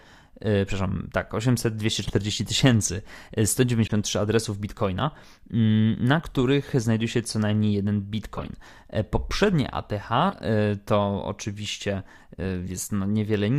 Y, przepraszam, tak, 800 240 tysięcy 193 y, adresów bitcoina, mm, na których znajduje się co najmniej jeden bitcoin. E, poprzednie ATH y, to oczywiście jest no niewiele